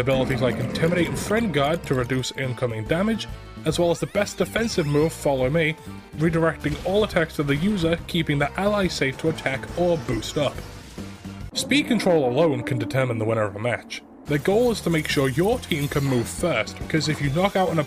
abilities like Intimidate and Friend Guard to reduce incoming damage, as well as the best defensive move, Follow Me, redirecting all attacks to the user, keeping the ally safe to attack or boost up. Speed control alone can determine the winner of a match. The goal is to make sure your team can move first, because if you knock out an